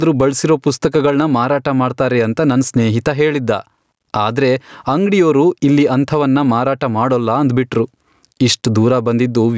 ಬಳ್ಸಿರೋ ಪುಸ್ತಕಗಳ್ನ ಮಾರಾಟ ಮಾಡ್ತಾರೆ ಅಂತ ನನ್ ಸ್ನೇಹಿತ ಹೇಳಿದ್ದ. ಆದ್ರೆ ಅಂಗ್ಡಿಯೋರು ಇಲ್ಲಿ ಅಂಥವನ್ನ ಮಾರಾಟ ಮಾಡೋಲ್ಲ ಅಂದ್ಬಿಟ್ರು. ಇಷ್ಟ್ ದೂರ ಬಂದಿದ್ದು